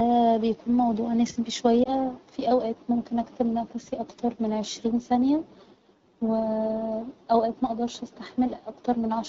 ده بيكون موضوع نسبي شوية في أوقات ممكن اكتم نفسي اكتر من عشرين ثانية أوقات مقدرش استحمل اكتر من عشر